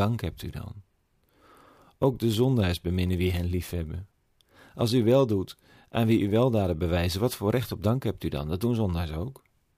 dank hebt u dan? Ook de zondaars beminnen wie hen liefhebben. Als u wel doet aan wie u weldaden bewijzen, wat voor recht op dank hebt u dan? Dat doen zondaars ook.